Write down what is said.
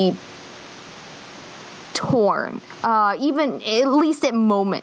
torn. Uh, even at least at moments,